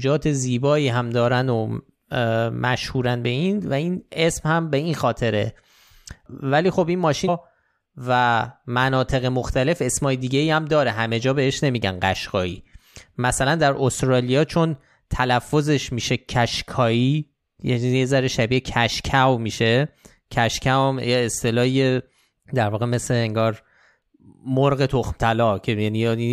زیبایی هم دارن و مشهورن به این و این اسم هم به این خاطره ولی خب این ماشین و مناطق مختلف اسمای دیگه هم داره همه جا بهش نمیگن قشقایی مثلا در استرالیا چون تلفظش میشه کشکایی یعنی یه ذره شبیه کشکاو میشه کشکاو یه اصطلاحی در واقع مثل انگار مرغ تخم طلا که یعنی